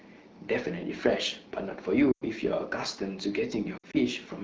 definitely fresh but not for you if you're accustomed to getting your fish from